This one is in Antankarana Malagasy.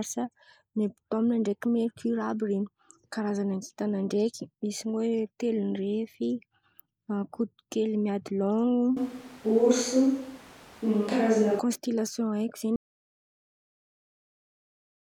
Marsa, Neptônina ndraiky Merkira àby iren̈y. Karazan̈a kintana ndaiky misy moa telo mirefy, akoho telo miady laon̈o, oso. Karazan̈a konstilatio haiko zen̈y